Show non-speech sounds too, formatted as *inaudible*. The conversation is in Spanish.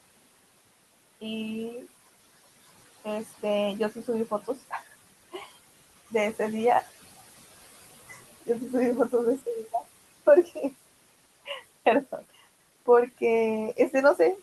Y este, yo sí subí fotos *laughs* de ese día. Yo sí subí fotos de ese día. Porque, *laughs* perdón, porque, este, no sé,